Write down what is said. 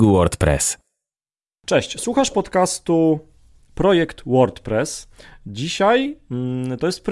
WordPress. Cześć, słuchasz podcastu Projekt WordPress. Dzisiaj mm, to jest